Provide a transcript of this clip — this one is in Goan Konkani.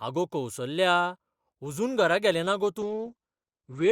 आगो कौसल्या, अजून घरा गेलेंना गो तूं? वेळ